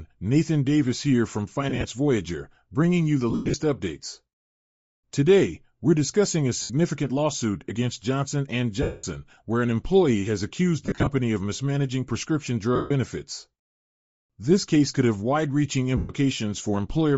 Nathan Davis here from Finance Voyager, bringing you the latest updates. Today, we're discussing a significant lawsuit against Johnson & Johnson, where an employee has accused the company of mismanaging prescription drug benefits. This case could have wide-reaching implications for employer-managed